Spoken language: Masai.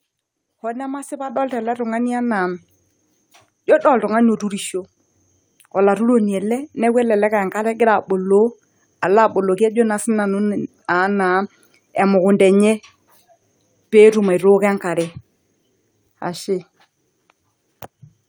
hoo nemasip adolta ele tung'ani enaa jio dii oltung'ani oturisho olaturoni ele neeku elelek e enkare egira aboloo alo aboloki ajo naa sinanu anaa emukunta enye peetum aitooko enkare ashe.